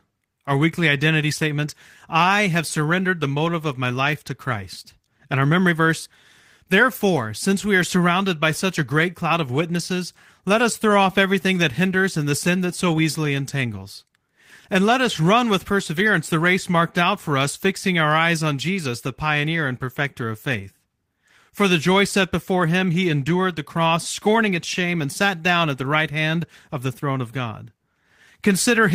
Our weekly identity statement I have surrendered the motive of my life to Christ. And our memory verse Therefore, since we are surrounded by such a great cloud of witnesses, let us throw off everything that hinders and the sin that so easily entangles. And let us run with perseverance the race marked out for us, fixing our eyes on Jesus, the pioneer and perfecter of faith. For the joy set before him, he endured the cross, scorning its shame, and sat down at the right hand of the throne of God. Consider